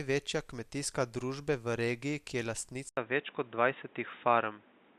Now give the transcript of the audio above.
največja kmetijska družbe v regiji, ki je lastnica več kot dvajsetih farm.